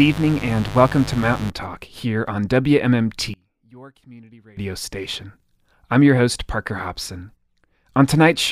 evening and welcome to Mountain Talk here on WMMT, your community radio station. I'm your host, Parker Hobson. On tonight's